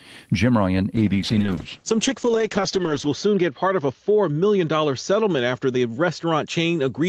Jim Ryan, ABC News. Some Chick fil A customers will soon get part of a $4 million settlement after the restaurant chain agreed